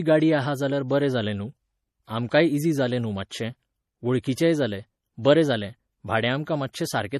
गाडी आहा जाल्यार बरें जालें न्हूं, आमकांय इझी जालें न्हू मात्शें, वळखीचेंय जालें, बरें जालें, भाडें आमकां मात्शें सारकें